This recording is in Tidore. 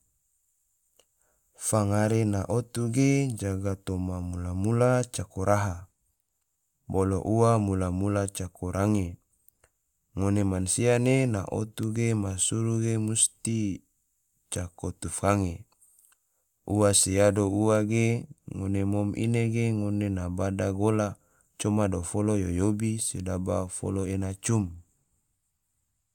Fangare na otu ge, jaga toma mula-mula cako raha, bolo ua mula-mula cako range, ngone mansia ne na otu ge ma suru ge musti cako tufkange, ua se yado ua ge, ngone mom ine ge ngone na bada gola, coma dofolo yo yobi, sedaba folo ena cum